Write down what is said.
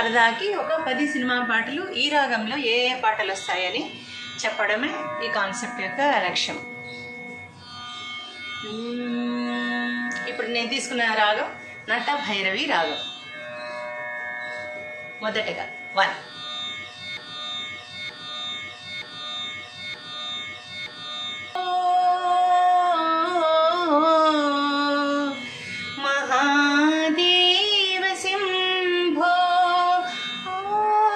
సరదాకి ఒక పది సినిమా పాటలు ఈ రాగంలో ఏ ఏ పాటలు వస్తాయని చెప్పడమే ఈ కాన్సెప్ట్ యొక్క లక్ష్యం ఇప్పుడు నేను తీసుకున్న రాగం నట భైరవి రాగం మొదటగా వన్